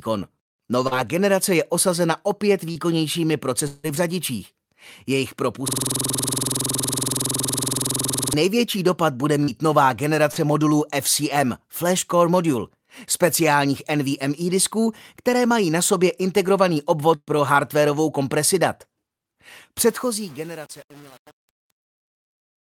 výkon – Nová generace je osazena opět výkonnějšími procesory v řadičích. Jejich propustnost největší dopad bude mít nová generace modulů FCM, Flash Core Module, speciálních NVMe disků, které mají na sobě integrovaný obvod pro hardwareovou kompresi dat. Předchozí generace uměla komprimovat s poměrem 2 ku 1,